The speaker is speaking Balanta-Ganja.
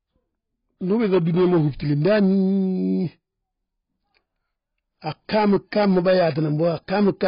ndu ubiiŧa dúniyaa ma húmbtili ndaani, a ghaami ghaami bâyaati nan bo, a ghaami